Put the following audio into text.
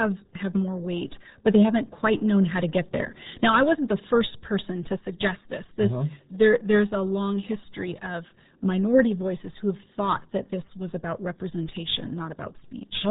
have have more weight, but they haven't quite known how to get there. Now, I wasn't the first person to suggest this. This uh-huh. there there's a long history of minority voices who have thought that this was about representation, not about speech. How